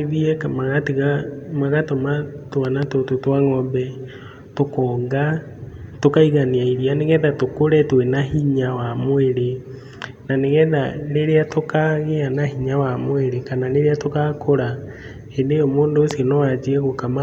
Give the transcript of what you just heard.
mongithie magatũma twana tũtũ twa ng'ombe tũkonga, tũkaigania iria, nĩgetha tũkũre twĩ na hinya wa mwĩrĩ, na nĩ getha rĩrĩa tũkagĩa na hinya wa mwĩrĩ, kana rĩrĩa tũgakũra, hĩndĩ ĩyo mũndũ ũcio no anjie gũkama